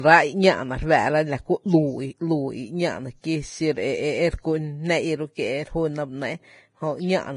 ráá’ i ‘ñáá’na re fáá’ra la kú ‘lüü i, ‘lüü i kí xiro e e e ri kú’n jná i ró’ kié’ e re jüná bá ‘néé’. Jö ‘ñáá’